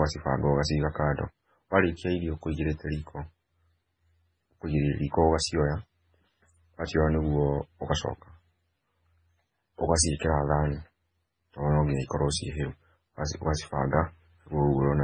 ũgacibanga ũgaciga kando, warĩkĩa irio kũĩgĩrĩte rĩko ũgacioya wacioya nĩgũo ũgacoka ũgacĩekera thanĩ tondũ nũ gĩnya cikorwo cie hĩũ ũgacĩbanga ũgũo ũrona